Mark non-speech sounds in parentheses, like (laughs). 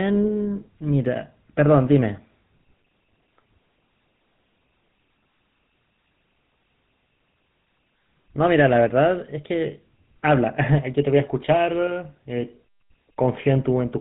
También, mira, perdón, dime. No, mira, la verdad es que habla. (laughs) Yo te voy a escuchar. eh, confío en tu, en tu